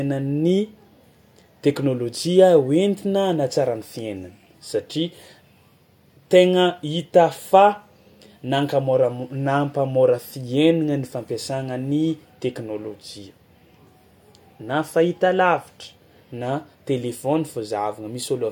ny teknôlôjia ho entina hanatsara ny fiaignana satria tegna hita fa mankamôramo- nampahamôra fiaignana ny fampiasana ny teknôlôjia, na fahitalavitra na telefaony fao zahavagna, misy ôlo